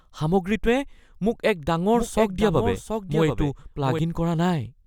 সামগ্ৰীটোৱে মোক এক ডাঙৰ শ্বক দিয়া বাবে মই এইটো প্লাগ ইন কৰা নাই